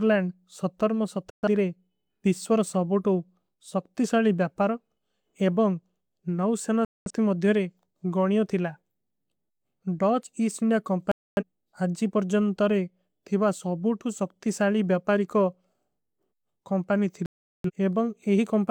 ନେଦରଲାଂଡ ସଟର୍ମ ସକ୍ତା ଦିରେ ଵିଶ୍ଵର ସବୂତ ସକ୍ତି ସାଲୀ ବ୍ଯାପାର ଏବଂଗ। ନୌ ସେନା ସକ୍ତି ମଧ୍ଯରେ ଗଣିଯୋ ଥିଲା ଡୌଜ ଇସ୍ସିନ୍ଯା କମ୍ପାନୀ ହାଜୀ। ପର ଜନ ତରେ ଥିଵା ସବୂତ ସକ୍ତି ସାଲୀ ବ୍ଯାପାରୀ କୋ କମ୍ପାନୀ ଥିଲା। ଏବଂଗ ଏହୀ